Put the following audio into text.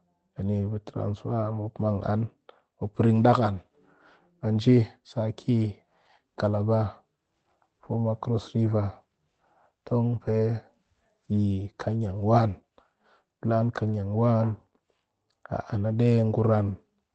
a ni ɓe mop prin mang an mop prin dak an a nje a sa a kɨ yi kalaba former cross river tong pe yi kanang one le an kanang one a an a de a ngu ran